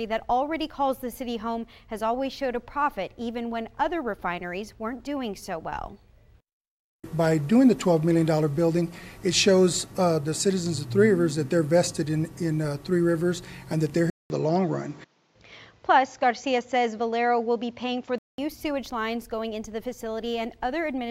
that already calls the city home has always showed a profit, even when other refineries weren't doing so well. By doing the $12 million building, it shows uh, the citizens of Three Rivers that they're vested in, in uh, Three Rivers and that they're here for the long run. Plus, Garcia says Valero will be paying for the new sewage lines going into the facility and other